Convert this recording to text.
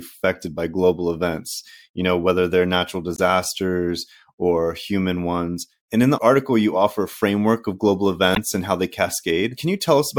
affected by global events you know whether they're natural disasters or human ones and in the article you offer a framework of global events and how they cascade can you tell us